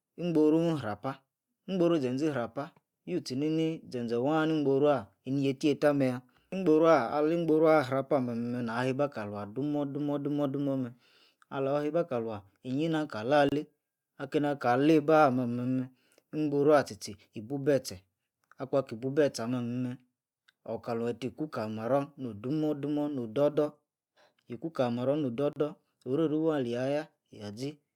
Ingborone ihrapah, ingboru-zen-zen ingborone ihrapah, youra nini zen-zen waah ni-ingboru ah-ineitei-tei meh-yah. ingboruah, ali-ingboruah ihrapah ah-meh-meh nah heiba kalva dumor-dumor-dumor-dumor meh, alah-heiba kalva, inyi, nah-ka lah-lei, ah-keina-kalei bor-ah, meh-meh, ingboruah tchi-tchi ibubeh tse, akuan ki bube tse ah-meh-meh, okalon etti ku-kali marror no-dumor-dumor no'h dor-dor yiku kah-marror no-dor-dor, oriri waah alia-yah, yah-zi,